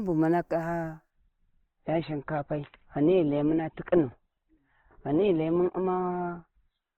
mana vga shnkapai sai muna tiƙinau ghani ghi lauyi um uma